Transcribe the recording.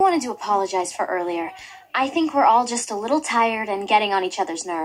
wanted to apologize for earlier. I think we're all just a little tired and getting on each other's nerves.